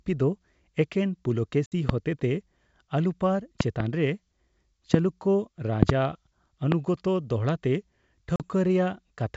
ᱫᱚ ᱮᱠᱮᱱ ᱯᱩᱞᱚᱠᱮᱥᱤ ᱦᱚᱛᱮᱛᱮ ᱟᱞᱩᱯᱟᱨ ᱪᱮᱛᱟᱱᱨᱮ ᱪᱟᱞᱩᱠᱠᱚ ᱨᱟᱡᱽ ᱟᱜ ᱟᱱᱩᱜᱚᱛᱛᱚ ᱫᱚᱦᱲᱟᱛᱮ ᱴᱷᱟᱹᱣᱠᱟᱹᱭ ᱨᱮᱭᱟᱜ ᱠᱟᱛᱷᱟᱭ